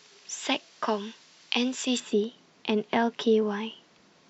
Seccom N C C and L K Y